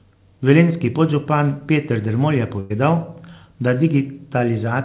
Velenjski podžupan Peter Dermol je povedal, da digitalizacija